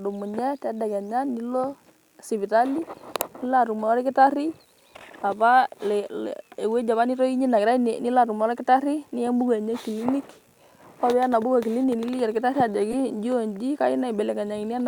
adumunye tedekenya nilo sipitali nilo atumore orkitari apa ewueji nitounyie ina kerai . nilo atumore orkitari niya embuku enye e clinic . ore piya embuku enye e clinic niliki orkitari ajo iji oji ,kayieu naibelekenyakini ena